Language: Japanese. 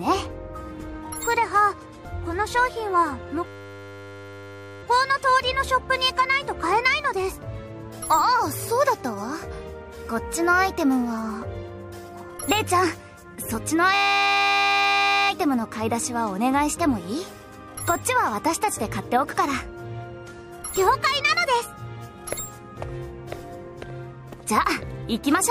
ねクレハこの商品は向こうの通りのショップに行かないと買えないのですああそうだったわこっちのアイテムはレイちゃんそっちのアイテムの買い出しはお願いしてもいいこっちは私たちで買っておくから了解なのですじゃあ行きまし